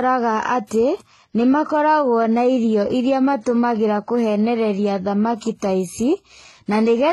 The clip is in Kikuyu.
ũkoraga atĩ nĩ makoragwo na irio iria matũmagĩra kũhenereria thamaki taici, na nĩgetha